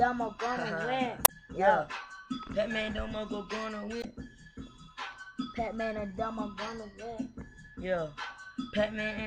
Domo gonna win. Yeah. Pac Man and Domo gonna win. Pac Man and Domo gonna win. Yeah. Pac Man